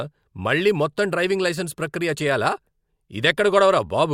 మళ్లీ మొత్తం driving licence ప్రక్రియ చేయాలా? ఇదెక్కడి గోడవరా బాబు!